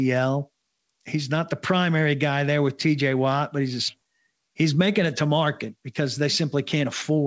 ACL, he's not the primary guy there with TJ Watt, but he's a He's making it to market because they simply can't afford